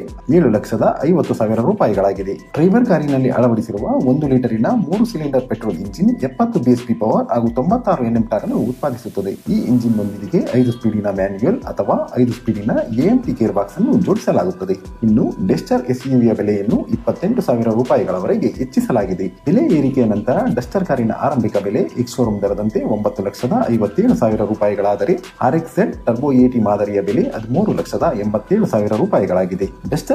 ಏಳು ಲಕ್ಷದ ಐವತ್ತು ಸಾವಿರ ರೂಪಾಯಿಗಳಾಗಿದೆ ಟ್ರೈಬರ್ ಕಾರಿನಲ್ಲಿ ಅಳವಡಿಸಿರುವ ಒಂದು ಲೀಟರಿನ ಮೂರು ಸಿಲಿಂಡರ್ ಪೆಟ್ರೋಲ್ ಇಂಜಿನ್ ಎಪ್ಪತ್ತು ಬಿಎಸ್ಪಿ ಪವರ್ ಹಾಗೂ ತೊಂಬತ್ತಾರು ಎನ್ ಎಂ ಟಾರ್ಕ್ ಅನ್ನು ಉತ್ಪಾದಿಸುತ್ತದೆ ಈ ಇಂಜಿನ್ ನೊಂದಿಗೆ ಐದು ಸ್ಪೀಡಿನ ಮ್ಯಾನ್ಯುಯಲ್ ಅಥವಾ ಐದು ಸ್ಪೀಡಿನ ಟಿ ಕೇರ್ ಬಾಕ್ಸ್ ಅನ್ನು ಜೋಡಿಸಲಾಗುತ್ತದೆ ಇನ್ನು ಡಸ್ಟರ್ ಎಸ್ ಯುವಿಯ ಬೆಲೆಯನ್ನು ಇಪ್ಪತ್ತೆಂಟು ಸಾವಿರ ರೂಪಾಯಿಗಳವರೆಗೆ ಹೆಚ್ಚಿಸಲಾಗಿದೆ ಬೆಲೆ ಏರಿಕೆಯ ನಂತರ ಡಸ್ಟರ್ ಕಾರಿನ ಆರಂಭಿಕ ಬೆಲೆ ಶೋರೂಮ್ ದರದಂತೆ ಒಂಬತ್ತು ಲಕ್ಷದ ಐವತ್ತೇಳು ಸಾವಿರ ರೂಪಾಯಿಗಳಾದರೆ ಆರ್ಎಕ್ಸೆಡ್ ಟರ್ಬೋ ಎಟಿ ಮಾದರಿಯ ಬೆಲೆ ಹದಿಮೂರು ಲಕ್ಷದ ಎಂಬತ್ತೇಳು ಸಾವಿರ ರೂಪಾಯಿಗಳಾಗಿದೆ ಡಸ್ಟರ್